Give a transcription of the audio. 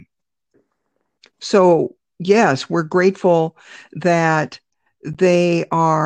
so, yes, we're grateful that they are